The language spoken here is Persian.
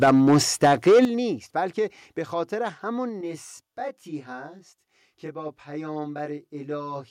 و مستقل نیست بلکه به خاطر همون نسبتی هست که با پیامبر الهی